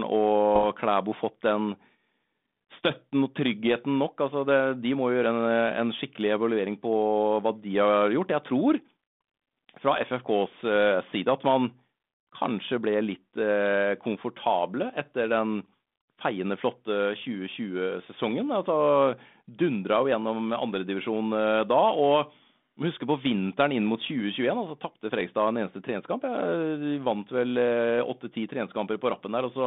og Klæbo fått den støtten og tryggheten nok? Altså det, de må gjøre en, en, skikkelig evaluering på hva de har gjort. Jeg tror fra FFKs eh, side at man kanskje ble litt komfortable etter den feiende flotte 2020-sesongen. Altså dundra jo gjennom andredivisjon da. og må huske på vinteren inn mot 2021, og så altså, tapte Frekstad en eneste treningskamp. De vant vel eh, åtte-ti treningskamper på rappen der, og så